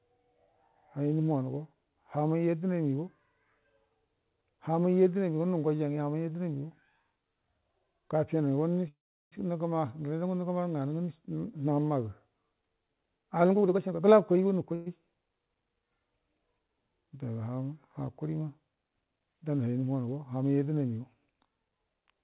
gain muhu wango hamai yedna migo nu ngo ya ngəya gafenə go nəga ma gəre nəgə mara nganu nga namagə alngu gədə gasanəga ngəla koigo nəkoi adaga hama hakuri ma dan hain muhu wango hamai yedna migo